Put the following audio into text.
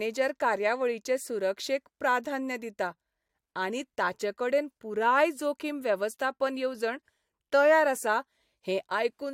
manager कार्यावळीचे सुरक्षेक प्राधान्य दिता आनी ताचेकडेन पुराय जोखीम वेवस्थापन येवजण तयार आसा हें आयकून